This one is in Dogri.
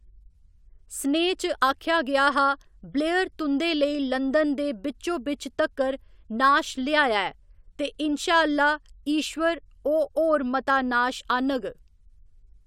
सनेहे च आखेआ गेआ हा ब्लेयर तुं'दे लेई लंदन दे बिच्चो बिच्च तक्कर नाश लेआया ऐ, ते इंशा अल्ला ईश्वर, ओह्‌‌ होर मता नाश आह्न्नग।